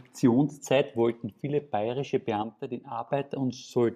Revolutionszeit wollten viele bayerische Beamte den Arbeiter- und